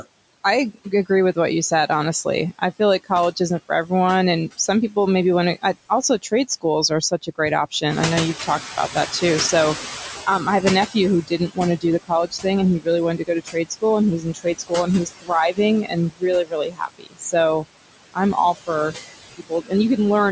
I agree with what you said, honestly. I feel like college isn't for everyone. And some people maybe want to. Also, trade schools are such a great option. I know you've talked about that too. So um, I have a nephew who didn't want to do the college thing and he really wanted to go to trade school. And he's in trade school and he's thriving and really, really happy. So I'm all for people. And you can learn